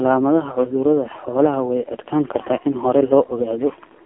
Calaamadaha cudurrada xoolaha way adkaan kartaa in hore loo ogaado.